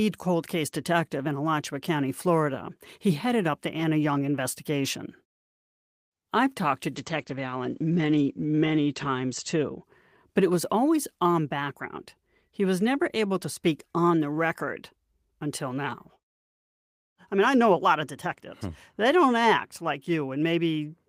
cold case detective in Alachua County, Florida, he headed up the Anna Young investigation. I've talked to Detective Allen many, many times too, but it was always on background. He was never able to speak on the record until now. I mean, I know a lot of detectives. Hmm. They don't act like you and maybe